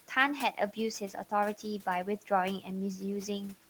Tan had abused his authority by withdrawing and misusing